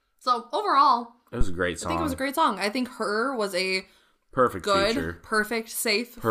So overall, it was a great song. I think it was a great song. I think H.E.R. was a perfect good, feature. perfect, safe